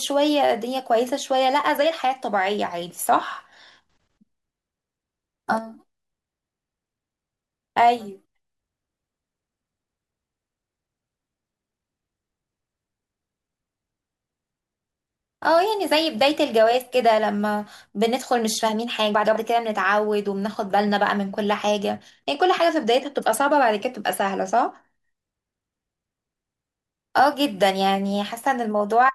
شوية الدنيا كويسة شوية لا زي الحياة الطبيعية عادي صح؟ اه ايوه اه يعني زي بداية الجواز كده لما بندخل مش فاهمين حاجة بعد كده بنتعود وبناخد بالنا بقى من كل حاجة يعني كل حاجة في بدايتها بتبقى صعبة بعد كده بتبقى سهلة صح؟ اه جدا يعني حاسة ان الموضوع